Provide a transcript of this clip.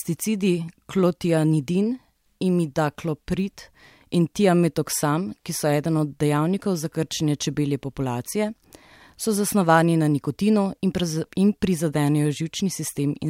Pesticidi klotianidin, imidakloprid in tiametoksam, ki so eden od dejavnikov za krčenje čebelje populacije, so zasnovani na nikotinu in prizadenejo živčni sistem